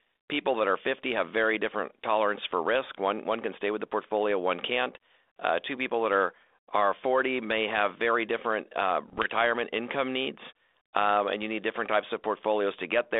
people that are 50 have very different tolerance for risk. One one can stay with the portfolio, one can't. Uh, two people that are are 40 may have very different uh, retirement income needs, um, and you need different types of portfolios to get